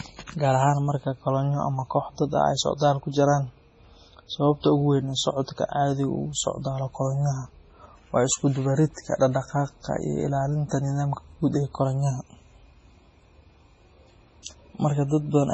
gaar ahaan marka kolonyo ama koox dad ah ay socdaal ku jiraan. Sababta ugu weyn ee socodka cadhi uu ugu socdalo kolonyaha waa isku dubaridka dhaqdhaqaaqa iyo ilaalinta nidaamka guud ee kolonyaha. Marka dad badan